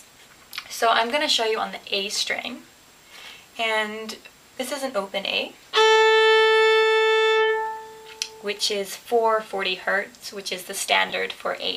So I'm going to show you on the A string. And this is an open A, which is 440 hertz, which is the standard for